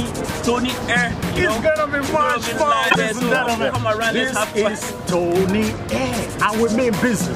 Tony Air. You it's know, gonna be much fun, ladies and gentlemen. Come around, let's have is Tony Ed. I will mean business,